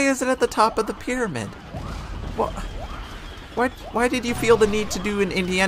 is it at the top of the pyramid? What? Why, why did you feel the need to do an Indiana